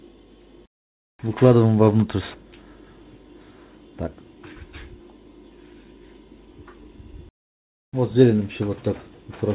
Выкладываем вовнутрь салат. Так. Вот зеленым еще вот так